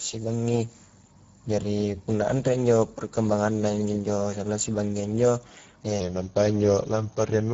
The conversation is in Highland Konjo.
sibangngi, jari punna anre injo perkembanganna injo njo allo sibangngia injo, nampai injo lampa ri